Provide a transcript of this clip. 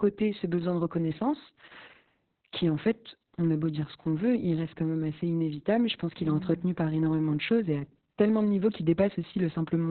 côté ce besoin de reconnaissance, qui en fait, on a beau dire ce qu'on veut, il reste quand même assez inévitable. Je pense qu'il est mmh. entretenu par énormément de choses et à tellement de niveaux qui dépassent aussi le simple monde